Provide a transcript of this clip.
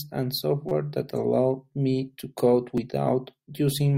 and software that allow me to code without using